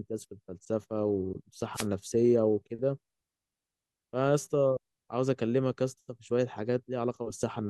امتياز في الفلسفه والصحه النفسيه وكده فيا اسطى عاوز اكلمك يا اسطى في شويه حاجات ليها علاقه بالصحه